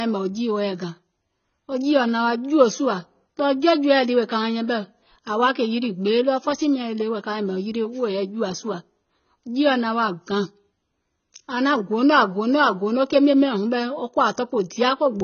yɛ̀mɛ̀ jiì wo yɛi gàŋ, wo jiìɔ naŋ wa jùò sùȧ, e taìŋ jiɛ̀jiɛ̀ɛ lii kauŋ yɛmɛ̀, a woȧ kèè yilì gbee ɗɔɔ fɔisì mɛ̀ lii ka yɛ̀mɛ̀ yilì wo yɛi jùȧ sùȧ, wo jiìɔ naŋ wa gȧŋ ȧŋ naŋ goonò ȧŋ goonò wo keeme miɔ̀ŋ huŋ ɓɛɛ wo kòȧ tɔpù dìa ko